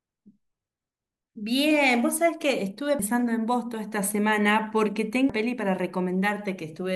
Bien, vos sabés que estuve pensando en vos toda esta semana porque tengo peli para recomendarte que estuve